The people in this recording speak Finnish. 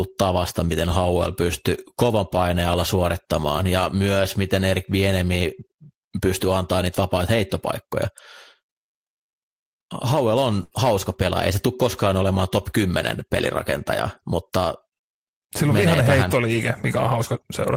tavasta, miten Howell pystyi kovan painealla suorittamaan ja myös miten Erik Bienemi pystyi antaa niitä vapaita heittopaikkoja. Howell on hauska pelaaja, ei se tule koskaan olemaan top 10 pelirakentaja, mutta Silloin ihan tähän... heittoliike, mikä on hauska